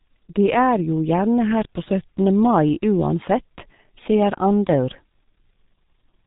De er jo gjerne her på 17. mai uansett, sier Andaur.